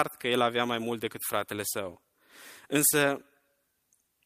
că el avea mai mult decât fratele său. Însă,